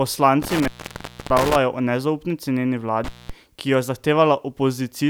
Poslanci o nezaupnici njeni vladi, ki jo je zahtevala opozicijska